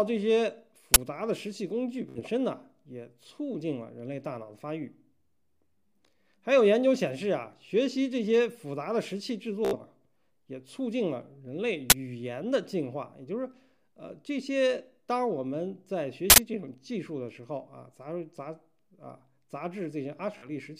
这些复杂的石器工具本身呢，也促进了人类大脑的发育。还有研究显示啊，学习这些复杂的石器制作呢，也促进了人类语言的进化。也就是，呃，这些当我们在学习这种技术的时候啊，杂杂啊，杂志这些阿舍利石